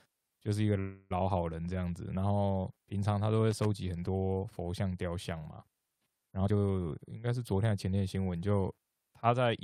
就是一个老好人这样子，然后平常他都会收集很多佛像雕像嘛。然后就应该是昨天还前天的新闻，就他在